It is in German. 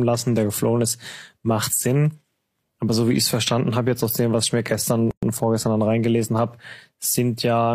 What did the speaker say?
lassen, der geflohen ist, macht Sinn. Aber so wie ich es verstanden habe, jetzt aus dem, was ich mir gestern und vorgestern dann reingelesen habe, sind ja